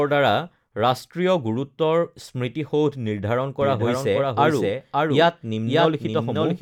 দ্বাৰা ""ৰাষ্ট্ৰীয় গুৰুত্বৰ স্মৃতিসৌধ"" নিৰ্ধাৰণ কৰা হৈছে আৰু ইয়াত নিম্নলিখিতসমূহ